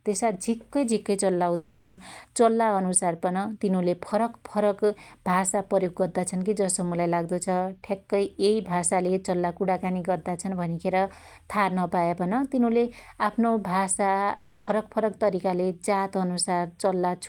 चाहि तिनका फरक फरक